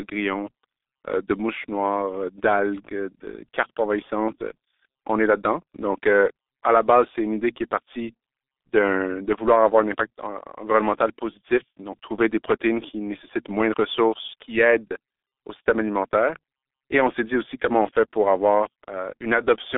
grillons, de mouches noires, d'algues, de carpes envahissantes, on est là-dedans. Donc, à la base, c'est une idée qui est partie de vouloir avoir un impact environnemental positif, donc trouver des protéines qui nécessitent moins de ressources, qui aident au système alimentaire. Et on s'est dit aussi comment on fait pour avoir euh, une adoption